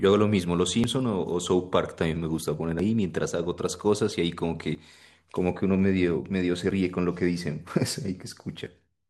Yo hago lo mismo. Los Simpson o, o South Park también me gusta poner ahí mientras hago otras cosas y ahí como que, como que uno medio, medio se ríe con lo que dicen. Pues ahí que escucha.